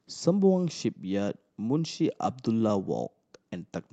Sembawang Shipyard Munshi Abdullah Walk and